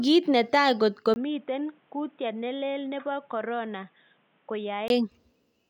kit ne taa kotko miten kutiet nelee nepo corona koyaeng.